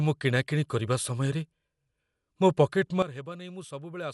ମୁଁ କିଣାକିଣି କରିବା ସମୟରେ ମୋ ପକେଟମାର୍ ହେବା ନେଇ ମୁଁ ସବୁବେଳେ